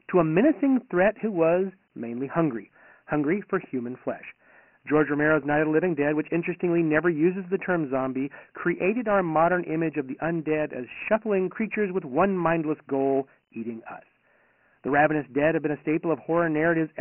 to a menacing threat who was mainly hungry, hungry for human flesh. George Romero's Night of the Living Dead, which interestingly never uses the term zombie, created our modern image of the undead as shuffling creatures with one mindless goal eating us. The ravenous dead have been a staple of horror narratives